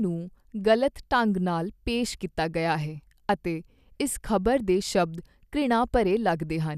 ਨੂੰ ਗਲਤ ਢੰਗ ਨਾਲ ਪੇਸ਼ ਕੀਤਾ ਗਿਆ ਹੈ ਅਤੇ ਇਸ ਖ਼ਬਰ ਦੇ ਸ਼ਬਦ ਘ੍ਰਿਣਾ ਭਰੇ ਲਗਦੇ ਹਨ।